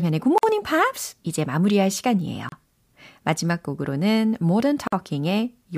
굿모닝 팝스 이제 마무리할 시간이에요. 마지막 곡으로는 Modern Talking의